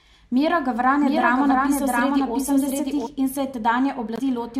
Miro Gavran je dramo napisal sredi osemdesetih in se je tedanje oblasti lotil